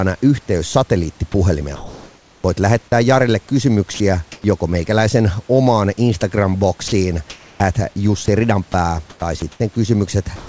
yhteys satelliittipuhelimella. Voit lähettää Jarille kysymyksiä joko meikäläisen omaan Instagram-boksiin at Jussi Ridanpää tai sitten kysymykset